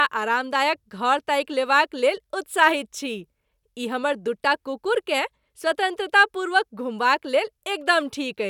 आरामदायक घर ताकि लेबाक लेल उत्साहित छी, ई हमर दूटा कुकुरकेँ स्वतंत्रतापूर्वक घुमबाक लेल एकदम ठीक